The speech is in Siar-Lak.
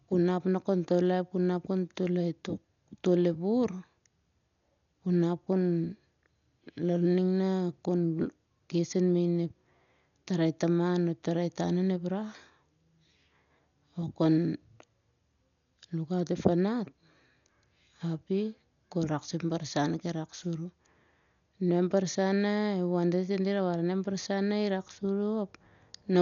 nap ol taulai ap ku nap kon toloi ep wur ap ku nap kon kes main ep tarai taman oh ep tarai tan on ep rah. Oh kon lukaot ep fanat ap i kol rak sur ep barsan el rak sur uh. Wan dira e tete dira wara na ep barsan i rak sur uh ap na